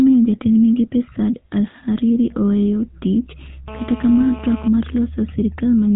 Jatend Migepe, Saad al-Hariri oweyo tich, kata kamano twak mar loso sirkal